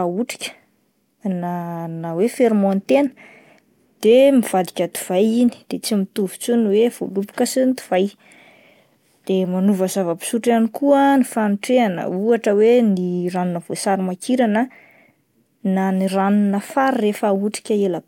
ahotrika na-na hoe fermantena de mivadika divay iny de tsy mitovy intsony hoe voaloboka sy ny divay, de manova zavam-pisotro ihany koa ny fanotrehana ohatra hoe ny ranona voasary makirana na ny ranona fary rehefa ahotrika ela